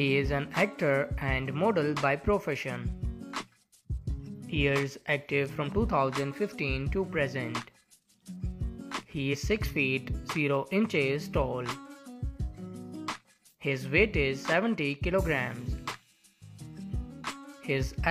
He is an actor and model by profession. Years active from 2015 to present. He is 6 feet 0 inches tall. His weight is 70 kilograms. His